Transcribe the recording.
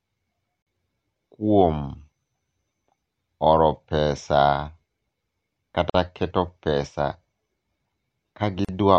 kuom oro pesa kata keto pesa kagidwa